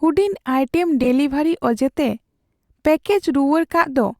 ᱦᱩᱲᱤᱡ item delivery ᱚᱡᱮᱛᱮ package ᱨᱩᱣᱟᱹᱲ ᱠᱟᱜ ᱫᱚ